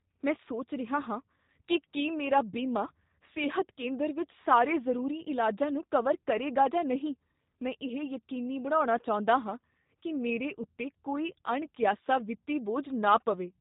ਮੈਂ ਸੋਚ ਰਿਹਾ ਹਾਂ ਕੀ ਕੀ ਮੇਰਾ ਬੀਮਾ ਸਿਹਤ ਕੇਂਦਰ ਵਿੱਚ ਸਾਰੇ ਜ਼ਰੂਰੀ ਇਲਾਜਾਂ ਨੂੰ ਕਵਰ ਕਰੇਗਾ ਜਾਂ ਨਹੀਂ। ਮੈਂ ਇਹ ਯਕੀਨੀ ਬਣਾਉਣਾ ਚਾਹੁੰਦਾ ਹਾਂ ਕੀ ਮੇਰੇ ਉੱਤੇ ਕੋਈ ਅਣਕੀਆਸਾ ਵਿੱਤੀ ਬੋਝ ਨਾ ਪਵੇ।